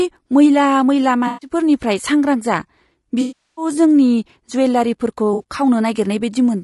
मैला मैला मानसिफोरनिफ्राय सांग्रां जा। जोंनि ज्वेलारिफोरखौ खावनो नागेरनाय बायदि मोनदों